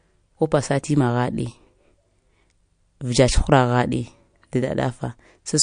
kopa sa tima ghaɗe vedza tsuhraghaɗe, vita da ɗafa